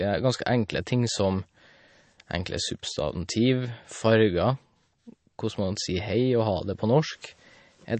ganske enkle ting, som enkle substantiv, farger, koss man sier hei og hadet på norsk, et